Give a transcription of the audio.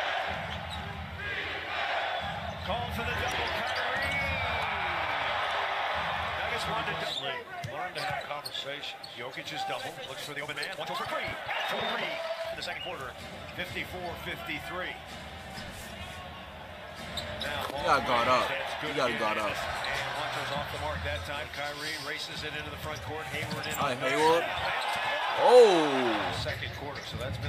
Call for the double just wanted to learn to have conversations. Jokic is double, looks for the open man, One, two, for three. Got it! three in the second quarter, 54-53. Now, you gotta guard up. You gotta got up. And Juancho's off the mark that time. Kyrie races it into the front court. Hayward in. All right, Hayward. Oh! Second quarter, so that's been